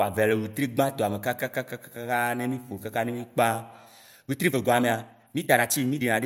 avea le wetri gbãtɔa me kakakakaka ne mì ƒoe kaka ne mì kpa, wetri vegɔa mea mì tanatsi mì ɖi na ɖe